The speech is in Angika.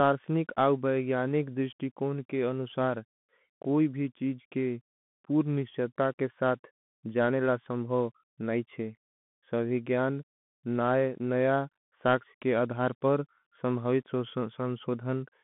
आउ व्याणिक द्रिश्टि कोन के अनुसार। कोई भी चीज के पूर्णिश्चता के साथ जानेला संभव नई छे। सभी ज्ञान नया साक्ष के अधार पर संभवित संसोधन